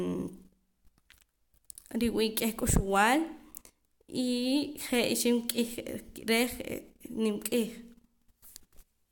riwii' k'eh k'uxb'al y je' ixib' q'iij reh nimq'iij